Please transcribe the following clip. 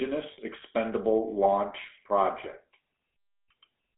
indigenous expendable launch project.